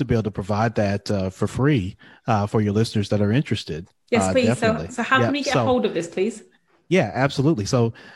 to be able to provide that uh, for free uh, for your listeners that are interested. Yes, uh, please. So, so, how yeah. can we get so, hold of this, please? Yeah, absolutely. So